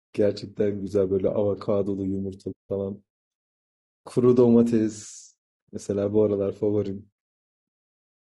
Gerçekten güzel böyle avokadolu yumurtalı falan. Kuru domates. Mesela bu aralar favorim.